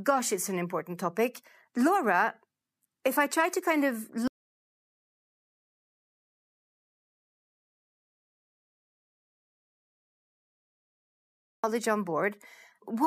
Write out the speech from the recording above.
Gosh, it's an important topic. Laura, if I try to kind of lock knowledge on board, what